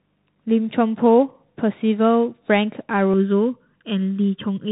Lim Chuan Poh Percival Frank Aroozoo and Lim Chong